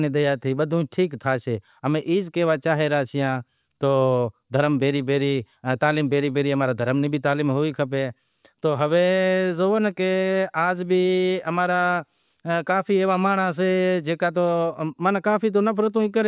اماں ری وڈیاری قوم شے اے اما راں موٹا، چم کہ اماں ری قوم رو موٹو مسئلو ای سئہ کہ اماں ری قوم میں تاناں زام ہوئیسیں، تاناں جام ایئں ہوئیسیں کہ ایک سدھرے تو نئوں زنڑا ایئے ناں پاڑنڑ واڑا ہوئیسیں کہ بھائی اے چم سدھرے، چم آگر